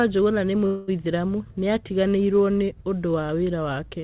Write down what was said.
Njugũn nĩ Mũithĩramu, nĩ aatiganĩirio ni nĩ ũndũ wa wĩra wake.